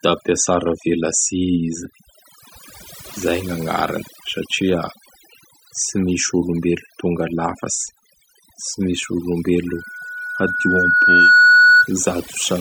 da mpiatsara velatsihy i zay. Izay gn'agnarany satria tsy misy olombelo tonga lafatsy. Tsy mosy olombelo hadio am-po zato